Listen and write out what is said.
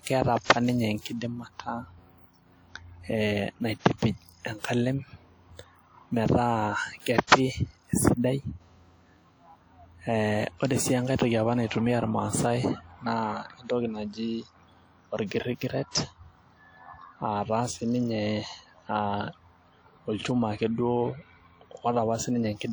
keeta apa ninye enkidimata, ee naitipij enkalem, metaa kepi esidai, ee ore sii enkae toki apa naitumia irmaasae naa entoki naijo olgirigiret, aa taa sii ninye ee olchuma ake duo oota apa sii ninye